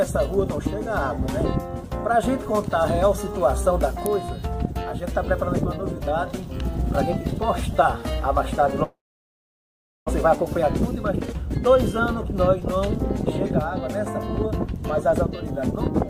nessa rua não chega água, né? Para a gente contar a real situação da coisa, a gente está preparando uma novidade para a gente postar a Bastade logo Você vai acompanhar tudo, mas dois anos que nós não chega água nessa rua, mas as autoridades não tomam